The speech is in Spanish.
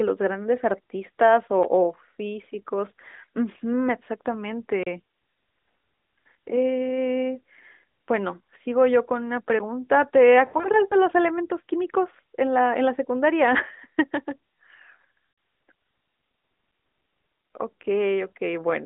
los grandes artistas o, o físicos, ujú, exactamente. Eh, bueno, sigo yo con una pregunta. ¿Te acuerdas de los elementos químicos en la, en la secundaria? Ok, ok, bueno.